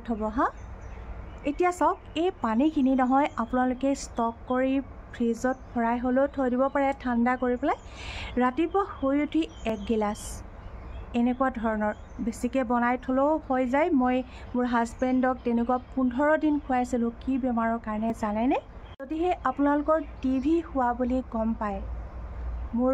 থ'ব হা এতিয়া চাওক এই পানীখিনি নহয় আপোনালোকে ষ্টক কৰি ফ্ৰিজত ভৰাই হ'লেও থৈ দিব পাৰে ঠাণ্ডা কৰি পেলাই ৰাতিপুৱা শুই উঠি এক গিলাচ এনেকুৱা ধৰণৰ বেছিকৈ বনাই থ'লেও হৈ যায় মই মোৰ হাজবেণ্ডক তেনেকুৱা পোন্ধৰ দিন খুৱাইছিলোঁ কি বেমাৰৰ কাৰণে জানেনে যদিহে আপোনালোকৰ টি ভি হোৱা বুলি গম পায় মোৰ